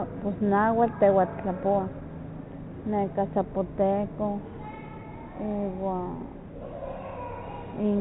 pus nahuatl tehwa titlapowah, neka zapoteco, iwa